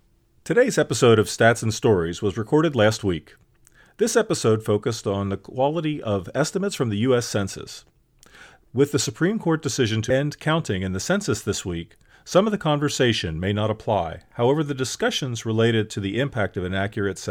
Today's episode of Stats and Stories was recorded last week. This episode focused on the quality of estimates from the U.S. Census. With the Supreme Court decision to end counting in the census this week, some of the conversation may not apply. However, the discussions related to the impact of an accurate